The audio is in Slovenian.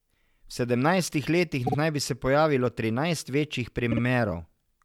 V sedemnajstih letih naj bi se pojavilo trinajst večjih primerov.